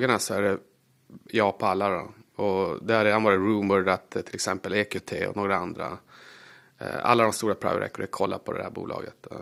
så är det ja på alla då. Och det har redan varit rumored att till exempel EQT och några andra, alla de stora private equity kollar på det här bolaget.